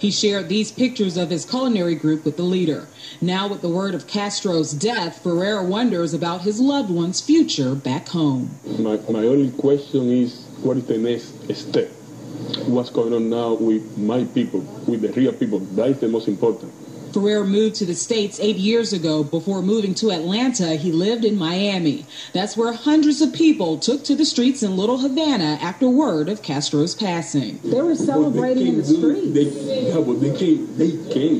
He shared these pictures of his culinary group with the leader. Now, with the word of Castro's death, Ferrer wonders about his loved one's future back home. My, my only question is what is the next step? What's going on now with my people, with the real people? That is the most important. Ferrer moved to the States eight years ago. Before moving to Atlanta, he lived in Miami. That's where hundreds of people took to the streets in Little Havana after word of Castro's passing. They were celebrating they in the streets. They, yeah, but they came, they came,